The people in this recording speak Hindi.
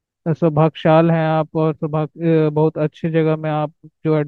सौभाग्यशाल हैं आप और सौभाग्य अ, बहुत अच्छी जगह में आप जो